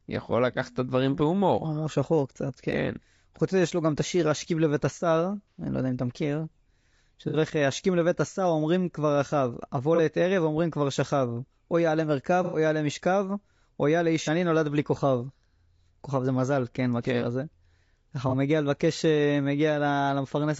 יכול לקחת את הדברים בהומור. הוא שחור קצת, כן. כן. חוץ מזה יש לו גם את השיר "השכיב לבית השר", אני לא יודע אם אתה מכיר. שזה הולך אה, השכים לבית הסאו, אומרים כבר רכב, אבוא לעת ערב, אומרים כבר שכב. או יעלה מרכב, יעלה משכב, או יעלה איש עני נולד בלי כוכב. כוכב זה מזל, כן, בקשר כן. הזה. ככה הוא מגיע לבקש, אה, מגיע למפרנס